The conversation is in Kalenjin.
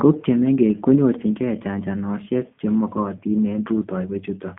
lagok chemengech konyorchingei chanchanosiek chemogotin end rutoiwek chuton